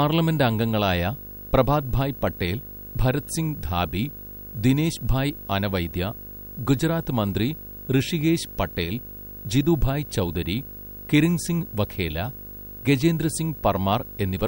പാർലമെന്റംഗങ്ങളായ പ്രഭാത്ഭായ് പട്ടേൽ, ഭരത്സിങ് ധാബി, ദിനേശ്ഭായ് അനവൈദ്യ, ഗുജറാത്ത് മന്ത്രി ഋഷികേശ് പട്ടേൽ, ജിതുഭായ് ചൗധരി, കിരിത്സിൻഹ് വഘേല, ഗജേന്ദ്രസിങ് പർമാർ എന്നിവർ